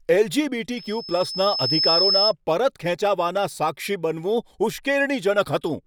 એલ.જી.બી.ટી.ક્યુ.પ્લસના અધિકારોના પરત ખેંચાવાના સાક્ષી બનવું ઉશ્કેરણીજનક હતું.